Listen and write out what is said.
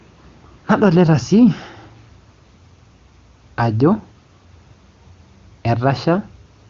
nadolita sii ajo etasha